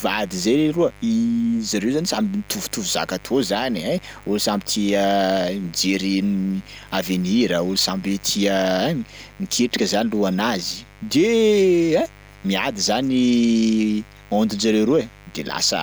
mpivady zay leroa, zareo zany samby mitovitovy zaka atao zany e ay! Olo samby tia mijery avenira, olo samby tia ein, miketrika zany lohanazy. De ein, miady zany onden-jareo roa e de lasa